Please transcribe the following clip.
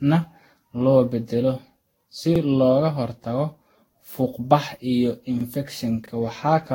loo beddelo, si looga hortago fuuqbax iyo infekshanka. Waxaa